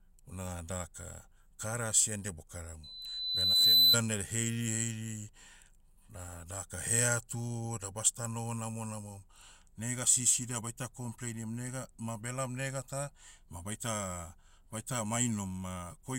Una daka, kara asiandia bokaramu. Bena femli lalonai da heiriheiri, na daka heatu, da basta noho namonamom. Nega sisidia baita kompleinim nega, ma belaom nega ta, ma baita- baita mainom ma,